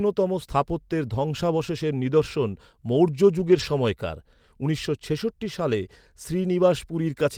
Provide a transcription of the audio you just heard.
প্রাচীনতম স্থাপত্যের ধ্বংসাবশেষের নিদর্শন মৌর্য যুগের সময়কার; উনিশশো ছেষট্টি সালে শ্রীনিবাসপুরীর কাছে